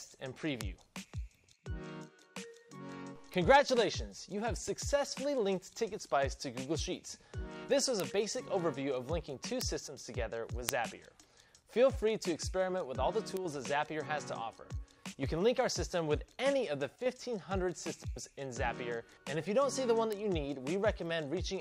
and preview. Congratulations, you have successfully linked TicketSpice to Google Sheets. This was a basic overview of linking two systems together with Zapier. Feel free to experiment with all the tools that Zapier has to offer. You can link our system with any of the 1500 systems in Zapier, and if you don't see the one that you need, we recommend reaching